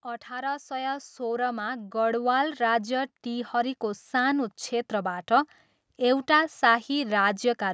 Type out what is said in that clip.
अठार सय सोह्रमा गढवाल राज्य टिहरीको सानो क्षेत्रबाट एउटा शाही राज्यका